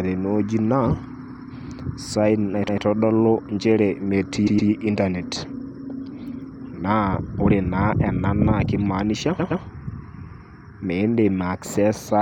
tene wueji naa sign naitodolu ajo metii internet naa ore naa ena naake imaanisha miindim ai access a